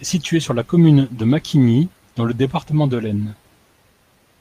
est située sur la commune de Macquigny, dans le département de l'Aisne.